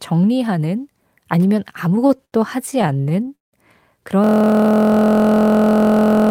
정리하는 아니면 아무것도 하지 않는 그런 들어요.